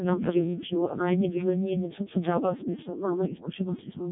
nám tady líp žilo. A nájemní bydlení je něco, co dává smysl. Máme i zkušenosti samozřejmě